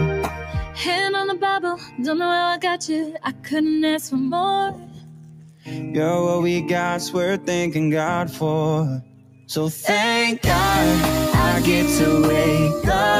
I got you, I couldn't ask for more. Girl, what we got's worth thanking God for. So thank God I get to win.